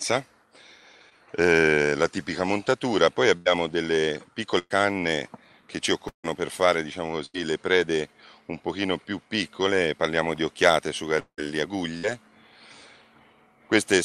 eh, la tipica montatura, poi abbiamo delle piccole canne che ci occorrono per fare diciamo così, le prede un pochino più piccole, parliamo di occhiate, sugarelli, aguglie, queste